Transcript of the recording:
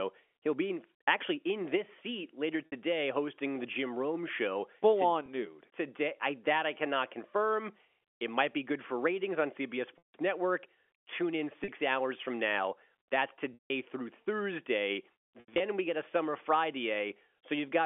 He'll be in, actually in this seat later today, hosting the Jim Rome show. Full to, on nude today. I, that I cannot confirm. It might be good for ratings on CBS Sports Network. Tune in six hours from now. That's today through Thursday then we get a summer Friday. Eh? So you've got